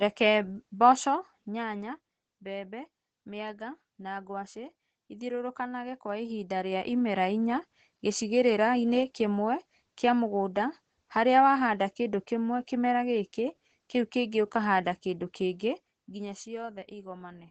Reke mboco, nyanya, mbembe, mĩanga na ngwacĩ ithiũrũrũkanage kwa ihinda rĩa imera inya gĩcigĩrĩra-inĩ kĩmwe kĩa mũgũnda harĩa wahanda kĩndũ kĩmwe kĩmera gĩkĩ kĩu kĩngĩ ũkahanda kĩndũ kĩngĩ nginya ciothe ikomane.